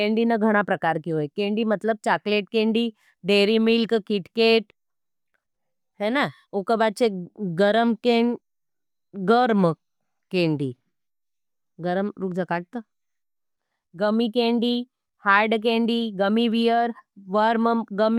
केंडी ना घणी प्रकार की होय, है ना केंडी मतलब chocolate candy, dairy milk, KitKat, gum candy, गमी candy, hard candy. Gummy bear, worm गमी,